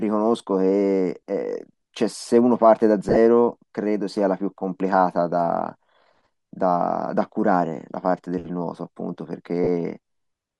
riconosco che eh, cioè, se uno parte da zero, credo sia la più complicata da, da- da curare, la parte del nuoto, appunto, perché